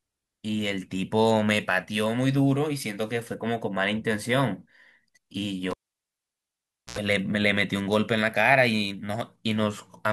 y el tipo me pateó muy duro y siento que fue como con mala intención y pues le, me- le metí un golpe en la cara y, no, y nos